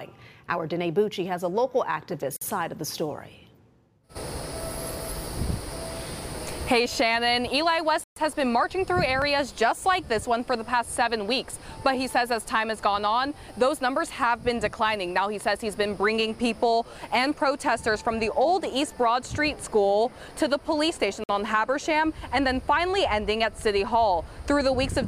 Our Danae Bucci has a local activist side of the story. Hey Shannon, Eli West has been marching through areas just like this one for the past seven weeks, but he says as time has gone on, those numbers have been declining. Now he says he's been bringing people and protesters from the old East Broad Street School to the police station on Habersham and then finally ending at City Hall. Through the weeks of